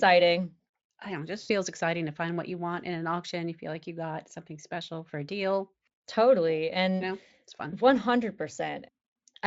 exciting. I know, it just feels exciting to find what you want in an auction. You feel like you got something special for a deal. Totally. And you know, it's fun. 100%.